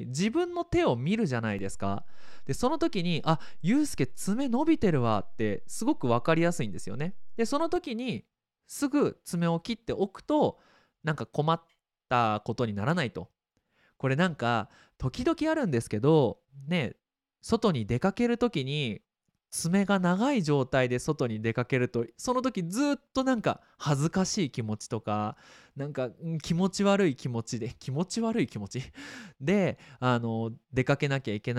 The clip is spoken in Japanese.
自分の手を見るじゃないですかでその時にあゆうすけ爪伸びてるわってすごく分かりやすいんですよねでその時にすぐ爪を切っておくとなんか困ったことにならないとこれなんか時々あるんですけどね外に出かける時に爪が長い状態で外に出かけるとその時ずっとなんか恥ずかしい気持ちとかなんか気持ち悪い気持ちで気持ち悪い気持ち であの出かけなきゃいけ